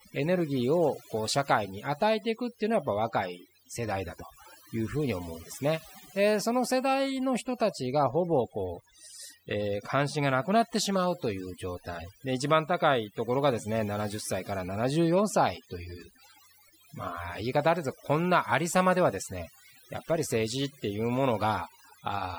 エネルギーをこう社会に与えていくっていうのはやっぱ若い世代だというふうに思うんですね。でその世代の人たちがほぼこうえー、関心がなくなってしまうという状態で一番高いところがですね70歳から74歳というまあ言い方あるでこんなありさまではですねやっぱり政治っていうものがあ